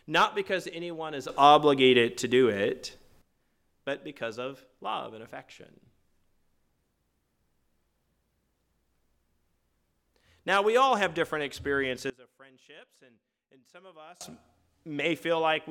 not because anyone is obligated to do it, but because of love and affection. Now, we all have different experiences of friendships, and, and some of us may feel like